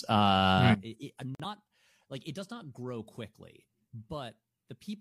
Uh, mm. it, it, not like it does not grow quickly, but the people,